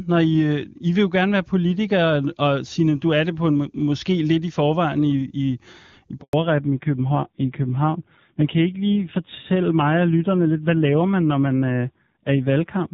når I, øh, I vil jo gerne være politikere, og sine, du er det på en, måske lidt i forvejen i, i, i borgerreppen i København, i København. Men kan I ikke lige fortælle mig og lytterne lidt, hvad laver man, når man øh, er i valgkamp?